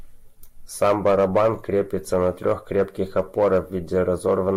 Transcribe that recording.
Сам барабан крепится на трех крепких опорах в виде разорванных